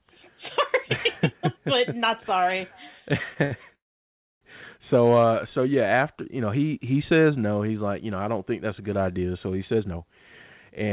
Sorry, but not sorry. so, uh, so yeah, after you know, he he says no. He's like, you know, I don't think that's a good idea. So he says no, and